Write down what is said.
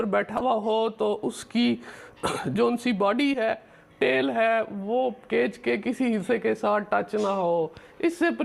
बैठा हुआ हो तो उसकी जो सी बॉडी है टेल है वो केज के किसी हिस्से के साथ टच ना हो इससे